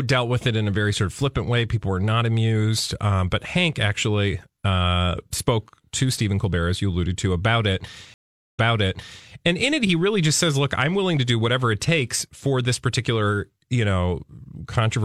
dealt with it in a very sort of flippant way. People were not amused. Um, but Hank actually uh, spoke to Stephen Colbert, as you alluded to, about it. And in it, he really just says, look, I'm willing to do whatever it takes for this particular, you know, controversy